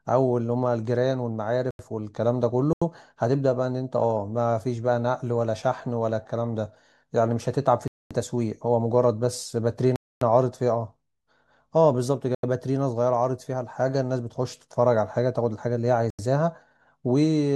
او اللي هم الجيران والمعارف والكلام ده كله هتبدأ بقى ان انت اه ما فيش بقى نقل ولا شحن ولا الكلام ده يعني مش هتتعب في تسويق هو مجرد بس باترينا عارض فيه اه اه بالظبط كده باترينا صغيره عارض فيها الحاجه الناس بتخش تتفرج على الحاجه تاخد الحاجه اللي هي عايزاها